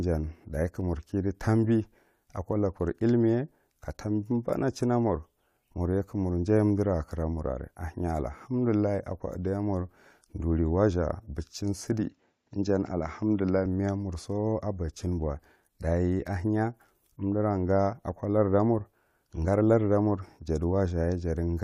ijanne dachi ka mur kidi tambi ako lokur illiye ka tambi banachina mur murye ka mur jaye umdira kra mirah aheniya allahmdullah ako iday mur diri waziha badichin sidi ijan allahamdullah mie murso abadi chin boh dachi ahenya umdira ga ako lard amur gar ladu mur jati wazihaye jati